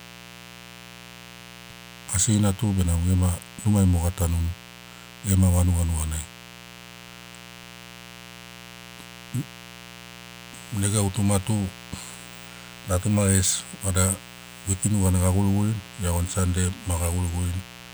asigina tu benamo gema numai mo ga tanuni gema vanuga nuganai nega gutuma tu natuma gesi vada wiki nuganai ga gurigurini iagoni sandei ma ga gurigurini